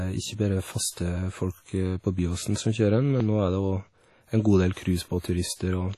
ikke bare faste folk på Byåsen som kjører den, men nå er det òg en god del cruisebåtturister og